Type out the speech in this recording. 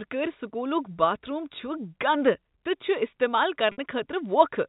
سرکٲرۍ سکوٗلک bathroom چھ گندٕ تہٕ چھ استعمال کرنہٕ خٲطرٕ ووکھٕ۔